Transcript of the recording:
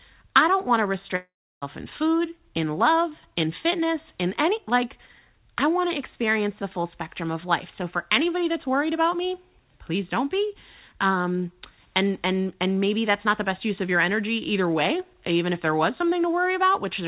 I don't want to restrict myself in food, in love, in fitness, in any, like, I want to experience the full spectrum of life. So for anybody that's worried about me, please don't be. Um, and and and maybe that's not the best use of your energy either way even if there was something to worry about which